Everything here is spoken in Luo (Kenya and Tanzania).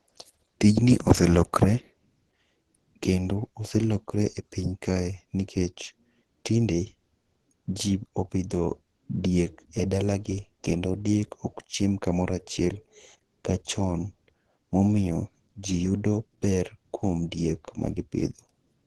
Tijni oselokre kendo oselokre e piny kae nikech tinde ,ji opidho diek e dalagi kendo diek ok chiem kamoro achiel ka chon ,momiyo ji yudo ber kuom diek magipidho.